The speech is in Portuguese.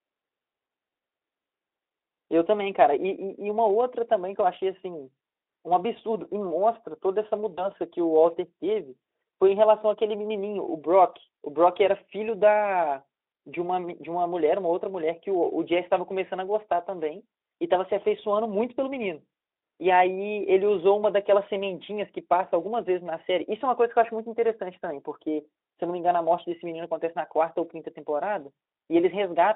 Eu também, cara. E, e, e uma outra também que eu achei assim, um absurdo, e mostra toda essa mudança que o Walter teve, foi em relação àquele menininho, o Brock. O Brock era filho da de uma, mi- de uma mulher, uma outra mulher, que o, o Jesse estava começando a gostar também, e estava se afeiçoando muito pelo menino. E aí ele usou uma daquelas sementinhas que passa algumas vezes na série. Isso é uma coisa que eu acho muito interessante também, porque, se eu não me engano, a morte desse menino acontece na quarta ou quinta temporada, e eles resgatam